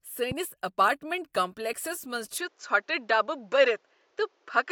سانِس apartment کمپلیکسس منٛز چھ ژھوٹہٕ ڈبہٕ بٔرتھ تہٕ پھكہٕ